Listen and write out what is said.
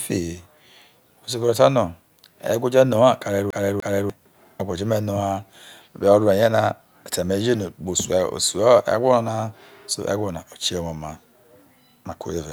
fe he isoko tano ewhore doha ko a re rue rieewho ome ruha vusuy ewho na so ewho so e who na so e who na o kieho ome oma.